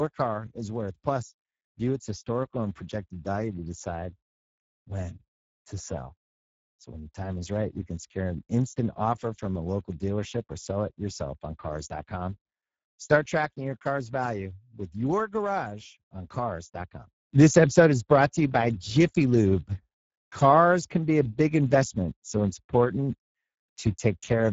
car is worth, plus, view its historical and projected value to decide when to sell. So when the time is right, you can secure an instant offer from a local dealership or sell it yourself on Cars.com. Start tracking your car's value with your garage on cars.com. This episode is brought to you by Jiffy Lube. Cars can be a big investment, so it's important to take care of